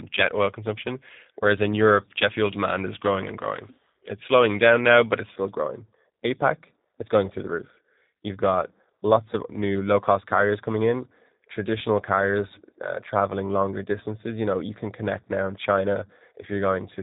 jet oil consumption, whereas in Europe, jet fuel demand is growing and growing. It's slowing down now, but it's still growing. APAC, it's going through the roof. You've got lots of new low cost carriers coming in traditional cars uh, traveling longer distances. You know, you can connect now in China if you're going to